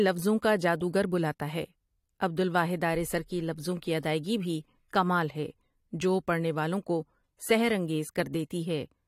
لفظوں کا جادوگر بلاتا ھے عبدالواحد آریسر کی لفظوں کی اداٸگی بھی کمال ھے جو پڑھنے والوں کو سحر انگیز کردیتی ھے